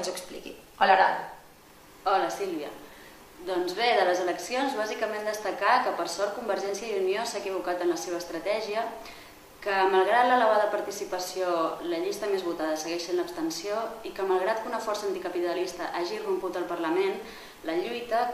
ens ho expliqui. Hola, Aran. Hola, Sílvia. Doncs bé, de les eleccions, bàsicament destacar que per sort Convergència i Unió s'ha equivocat en la seva estratègia, que malgrat l'elevada participació, la llista més votada segueix sent l'abstenció i que malgrat que una força anticapitalista hagi romput el Parlament, la conflicte,